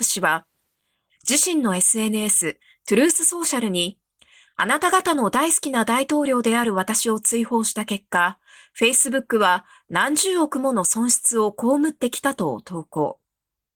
氏は自身の SNS トゥルースソーシャルにあなた方の大好きな大統領である私を追放した結果、Facebook は何十億もの損失を被ってきたと投稿。